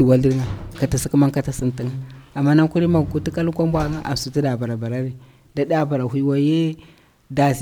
luwalirnga kata sikimanga kata sintinga ama na kilin mig turti ka lukwan mbwanga an suti da bara barari nda da bara wuy waye da si